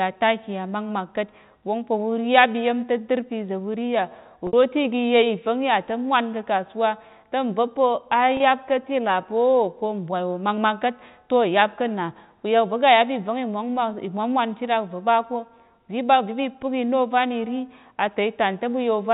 iga taki amakmak ka̱t. wongpo uyap iyem te dir pize ɓuri ya uro tigi ya iváng yata̱ mwan ka̱ kasuwa ta̱ nvapa̱ ayapkat ti lapo ó-ò pa̱ nbwai wo makmak ka̱t toyap ka̱na uya uva̱ gayap iváng imwa mwa limwanmwanchit a uva̱ ɓa ko viɓa uviɓi pək ina ovan iri atai itan teɓuya ovan